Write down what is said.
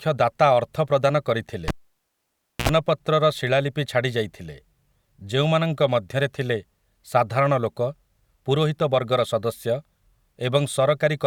ଦାତା ଅର୍ଥ ପ୍ରଦାନ କରିଥିଲେ ଦାନପତ୍ରର ଶିଳାଲିପି ଛାଡ଼ି ଯାଇଥିଲେ, ଯେଉଁମାନଙ୍କ ମଧ୍ୟରେ ଥିଲେ ସାଧାରଣଲୋକ, ପୁରୋହିତ ବର୍ଗର ସଦସ୍ୟ ଏବଂ ସରକାରୀ